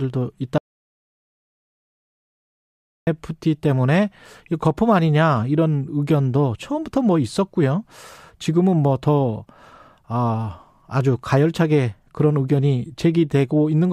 사람들도 있다고 NFT 때문에 이 거품 아니냐 이런 의견도 처음부터 뭐 있었고요. 지금은 뭐더 아, 아주 가열차게 그런 의견이 제기되고 있는